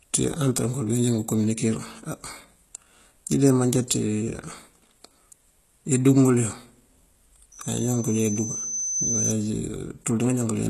ţí antër bëkël bí nginje ngënkominikir. Á njí de manjá ţí indúuk ngëlëyun iyi joonk káanjá indúuk ţul ţí nganjoon